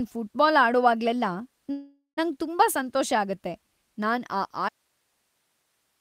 Football ಆಡೋವಾಗ್ಲೆಲ್ಲ ನಂಗ್ ತುಂಬಾ ಸಂತೋಷ ಆಗತ್ತೆ. ನಾನ್ ಆ ಅನ್ಸತ್ತೆ.